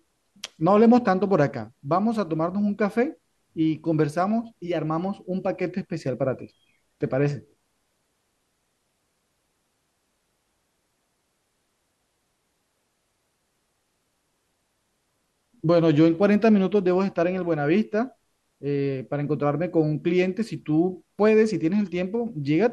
no hablemos tanto por acá. Vamos a tomarnos un café y conversamos y armamos un paquete especial para ti. ¿Te parece? Bueno, yo en 40 minutos debo estar en el Buenavista eh, para encontrarme con un cliente. Si tú puedes, si tienes el tiempo, llégate